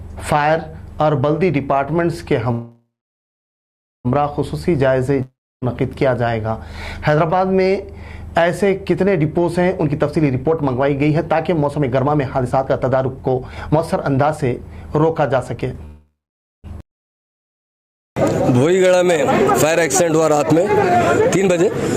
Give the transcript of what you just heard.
fire और बल्दी departments के हमरा खसूस जायज़ मनद किया जाएगा हैदराबाद में ऐसे कितने डिपोज़ हैं उनकी तफसली रिपोर्ट मंगवाई गई है ताकि मौसम गर्मा में हादसा का तदारक को मौसर अंदाज से रोका जा सके भोईगढ़ा में फायर एक्सीडेंट हुआ रात में तीन बजे